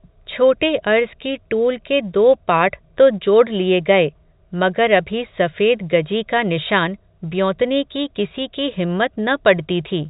छोटे अर्ज़ की टूल के दो पाट तो जोड लिये गये, मगर अभी सफ़ेद गजी क़ा निशान, ब्योंतने की किसी की हिम्मत न पडती थी